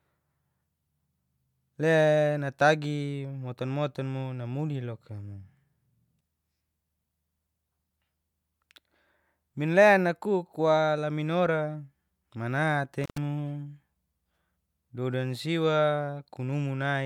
le natagi motan-motan mo namuli loka mo, minlen nakuk wa laminora manate mo dodan siwa ku numu nai